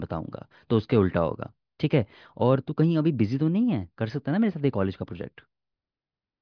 बताऊँगा तो उसके उल्टा होगा ठीक है और तू कहीं अभी बिजी तो नहीं है कर सकता है ना मेरे साथ ये कॉलेज का प्रोजेक्ट